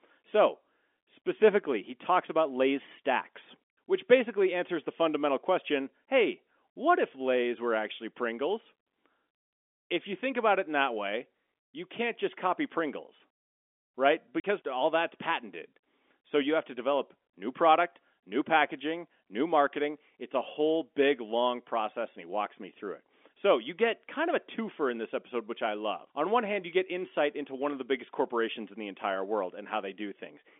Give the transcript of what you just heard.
So, specifically, he talks about Lay's Stax, which basically answers the fundamental question hey, what if Lay's were actually Pringles? If you think about it in that way, you can't just copy Pringles, right? Because all that's patented. So you have to develop new product, new packaging, new marketing. It's a whole big, long process, and he walks me through it. So you get kind of a twofer in this episode, which I love. On one hand, you get insight into one of the biggest corporations in the entire world and how they do things.